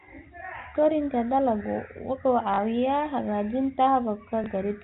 Koriinka dalaggu wuxuu caawiyaa hagaajinta hababka gaadiidka.